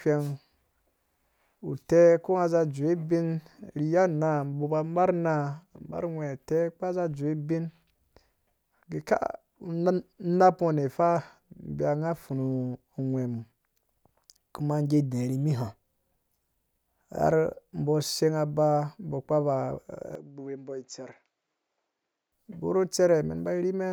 hwɛng utɛ ko nga za dzowe bin ri iya naa mbɔ ba marh naa marh nghwɛ ha utɛ kpaza dzowe bin agɛ ka nan-nap ngo ane fa mbeya ngã pfunu nghwem kuma ngge dɛ rhi miha har mbɔ sengaba mbo kpa ba gbubuwe mbɔ itserh bɔr icɛrɛ mɛn ba rimɛn